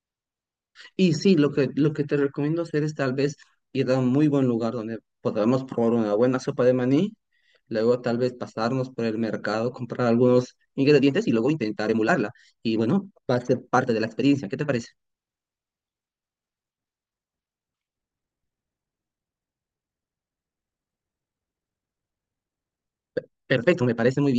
Y sí, lo que, lo que te recomiendo hacer es tal vez ir a un muy buen lugar donde podamos probar una buena sopa de maní, luego tal vez pasarnos por el mercado, comprar algunos ingredientes y luego intentar emularla. Y bueno, va a ser parte de la experiencia. ¿Qué te parece? Perfecto, me parece muy bien,